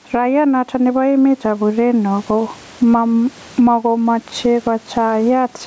Raia noton nebo emet ab Ureno ko mogomoche kochayat